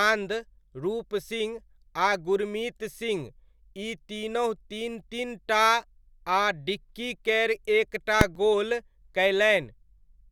चान्द, रूप सिंह आ गुरमित सिंह ई तीनहुँ तीन तीन टा आ डिक्की कैर एक टा गोल कयलनि।